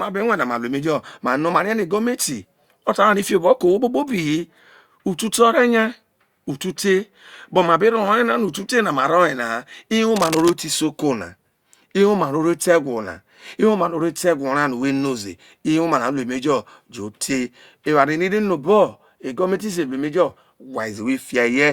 ma be rue ma noi marie nọ egometi ota wane fiobo ko owho kpo kpobi hi uta te ore nya utu te but ma be ro yena nu no. utute ma mavọ oyena ha ewoma no. o re te isoko na ewoma no ore te egwo na ewoma nọ ore te egwo ra no we no ze ewoma na o lu emejo jo tei eweare ne eve no obo egome ti ze rua re o tei zewy fia ye